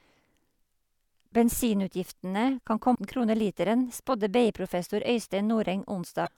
Bensinutgiftene kan komme 15 kroner literen, spådde BI-professor Øystein Noreng onsdag.